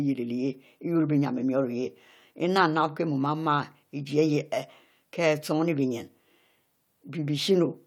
leh yah iyiel binyin ari mu oyieh i nap-nap kie mu ari mie ijie iheih kie ari chin-benyin, bie bie ishin oh